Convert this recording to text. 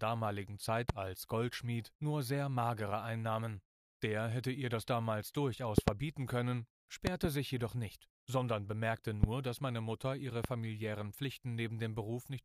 damaligen Zeit als Goldschmied nur sehr magere Einnahmen. Der hätte ihr das damals durchaus verbieten können, sperrte sich jedoch nicht, sondern bemerkte nur, dass meine Mutter ihre familiären Pflichten neben dem Beruf nicht